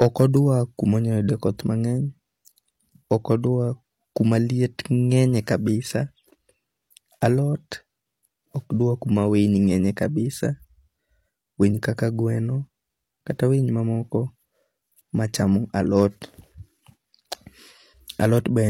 okodwa kuma onya yude koth nge'nye, okdwa kumaliet nge'nye kabisa, alot okdwar kuma winy nge''nye kabisa, winy kaka gweno kata winy mamoko machamo alot, alot be